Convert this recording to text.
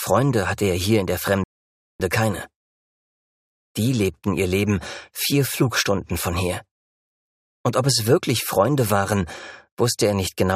Freunde hatte er hier in der Fremde keine. Die lebten ihr Leben vier Flugstunden von hier und ob es wirklich Freunde waren, wusste er nicht genau